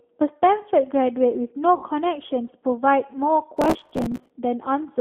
a Stanford graduate with no connections provide more questions than answers